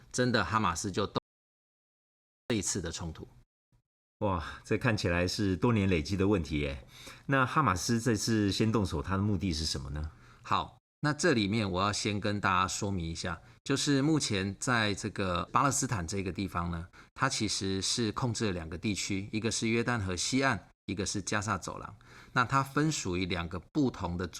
真的哈马斯就动一次的冲突。哇，这看起来是多年累积的问题耶。那哈马斯这次先动手，他的目的是什么呢？好。那这里面我要先跟大家说明一下，就是目前在这个巴勒斯坦这个地方呢，它其实是控制了两个地区，一个是约旦河西岸，一个是加沙走廊。那它分属于两个不同的组